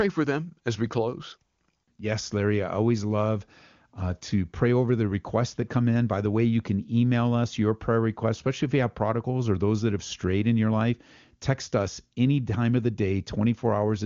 for them as we close? Yes, Larry, I always love uh, to pray over the requests that come in. By the way, you can email us your prayer requests, especially if you have prodigals or those that have strayed in your life. Text us any time of the day, 24 hours a